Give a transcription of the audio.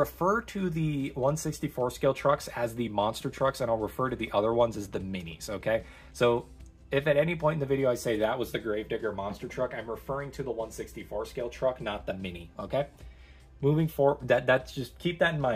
refer to the 164 scale trucks as the monster trucks and I'll refer to the other ones as the minis, okay? So if at any point in the video I say that was the Gravedigger monster truck, I'm referring to the 164 scale truck, not the mini, okay? Moving forward, that, that's just keep that in mind